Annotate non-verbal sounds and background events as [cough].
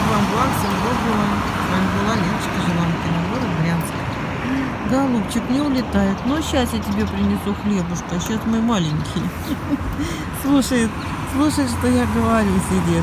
пробовала. С вами была Леночка Желанкина, город Брянск. [gasps] Голубчик не улетает. Но ну, сейчас я тебе принесу хлебушка. Сейчас мы маленькие. [laughs] Слушает, слушает, что я говорю, сидит.